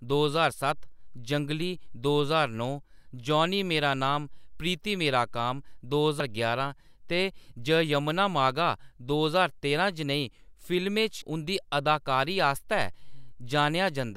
दो ज्हार सत्त, जंगली दो ज्हार नौ, जॉनी मेरा नाम प्रीति मेरा काम दो यारां ते जयम्मना मागा दो ज्हार तेरां जनेही फिल्में च उंʼदी अदाकारी आस्तै जानेआ जंदा